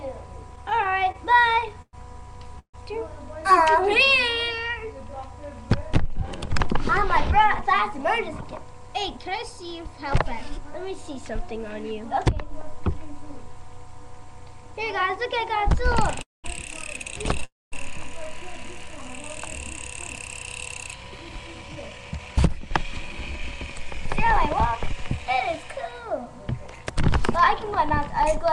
All right. Bye. Two. Run fast, emergency kit. Hey, can I see you help fast? Let me see something on you. Okay. Hey guys, look I got at Godzilla. I walk, it is cool. But I can go not. I go